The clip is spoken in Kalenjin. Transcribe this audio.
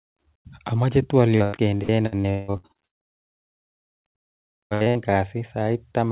Amache twoliot kendenaa nebo koaeng kasi sait tamab